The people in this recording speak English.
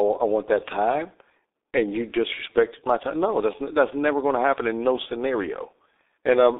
w- I want that time, and you disrespected my time. No, that's n- that's never going to happen in no scenario. And um,